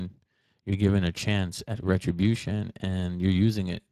you're given a chance at retribution and you're using it